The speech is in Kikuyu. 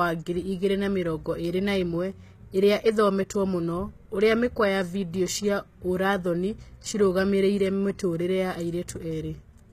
wa ngiri igĩri na mĩrongo ĩri na ĩmwe, ĩria ĩthometwo mũno: ũrĩa mĩkwa ya video cia ũra thoni ciarũgamirie mũtũrĩre wa airĩtu erĩ